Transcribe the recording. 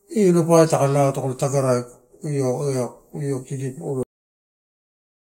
Elo-elopai takalo tagara io-io-io kiki uakasi